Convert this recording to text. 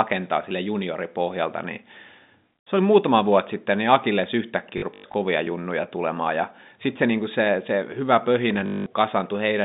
rakentaa sille junioripohjalta, niin se oli muutama vuosi sitten, niin Akilles yhtäkkiä rupesi kovia junnuja tulemaan, ja sitten se, niin se, se hyvä pöhinä niin kasantui heidän